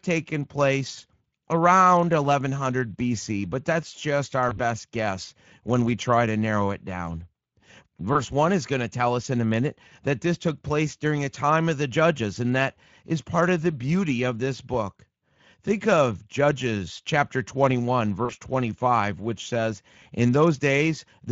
taken place around 1100 BC, but that's just our best guess when we try to narrow it down. Verse 1 is going to tell us in a minute that this took place during a time of the judges, and that is part of the beauty of this book. Think of Judges chapter 21, verse 25, which says, In those days there